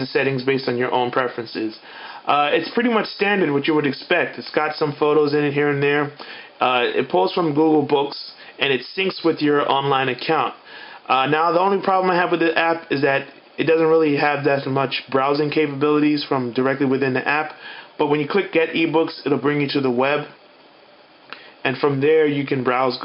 the settings based on your own preferences. Uh, it's pretty much standard what you would expect. It's got some photos in it here and there. Uh, it pulls from Google Books and it syncs with your online account. Uh, now the only problem I have with the app is that it doesn't really have that much browsing capabilities from directly within the app. But when you click get ebooks, it'll bring you to the web and from there, you can browse